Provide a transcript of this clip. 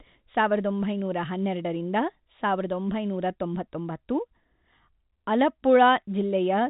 ಸಾವಿರದ ಬಂಬೈನೂರ ಹನ್ನೆರಡು-ಸಾವಿರದ ಒಂಬೈನೂರ ತೊಂಬತ್ತೊಂಬತ್ತು , ಅಲಪ್ಪುಝಾ ಜಿಲ್ಲೆಯ